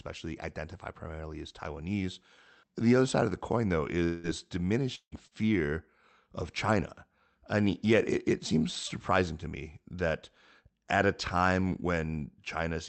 especially, identify primarily as Taiwanese. The other side of the coin, though, is this diminishing fear of China and yet it, it seems surprising to me that at a time when China